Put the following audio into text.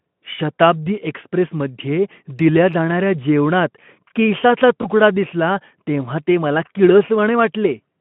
शताब्दी एक्स्प्रेसमध्ये दिल्या जाणार्या जेवणात केसाचा तुकडा दिसला तेव्हा ते मला किळसवाणे वाटले.